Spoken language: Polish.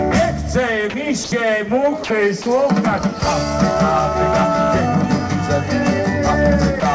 Nie chce mi się muchy słuchać Afryka, Afryka, dzięki że Afryka,